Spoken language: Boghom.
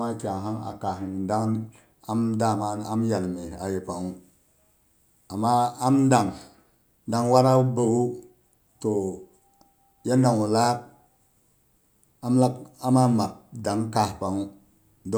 amma kyaasang a kaah dang am da ma an yal meh a ye panghu amma am əang, dang wada bauwu yanda gu lakh amlak amma mab dang kaah panghu.